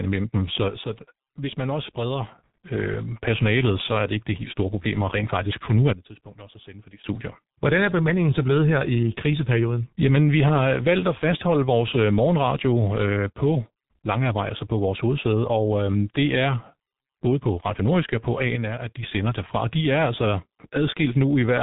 imellem dem. Så, så hvis man også spreder øh, personalet, så er det ikke det helt store problem, og rent faktisk på nuværende tidspunkt også at sende for de studier. Hvordan er bemandingen så blevet her i kriseperioden? Jamen, vi har valgt at fastholde vores øh, morgenradio øh, på Langervej, altså på vores hovedsæde, og øh, det er både på Radio Nordisk og på ANR, at de sender derfra. Og de er altså adskilt nu i hver